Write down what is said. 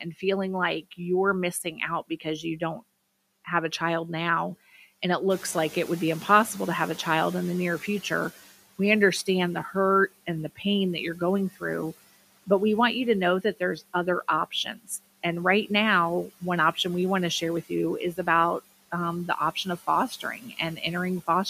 and feeling like you're missing out because you don't have a child now and it looks like it would be impossible to have a child in the near future, we understand the hurt and the pain that you're going through. But we want you to know that there's other options. And right now, one option we want to share with you is about um, the option of fostering and entering foster